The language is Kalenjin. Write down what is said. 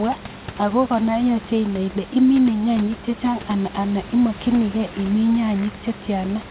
Ako kora yoche inai ile imine nyanyik chechang' ana imokyinike imin nyanyik chetiana